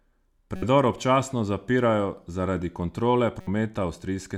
Predor občasno zapirajo zaradi kontrole prometa avstrijske